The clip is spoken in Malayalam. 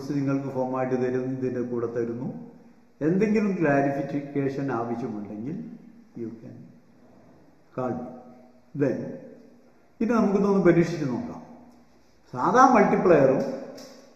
നിങ്ങൾക്ക് ഫോമായിട്ട് തരുന്നു ഇതിൻ്റെ കൂടെ തരുന്നു എന്തെങ്കിലും ക്ലാരിഫിക്കേഷൻ ആവശ്യമുണ്ടെങ്കിൽ യു ക്യാൻ കാൾ ദെൻ ഇത് നമുക്കിതൊന്ന് പരീക്ഷിച്ച് നോക്കാം സാധാ മൾട്ടിപ്ലയറും